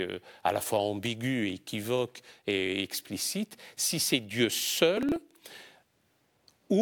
euh, à la fois ambigus, équivoques et explicites, si c'est Dieu seul